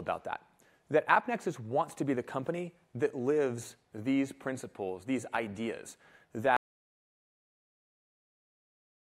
about that, that AppNexus wants to be the company that lives these principles, these ideas, that